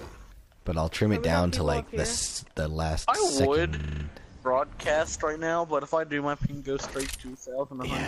but I'll trim it down to like the the last. I second. would broadcast right now, but if I do, my ping goes straight to thousand.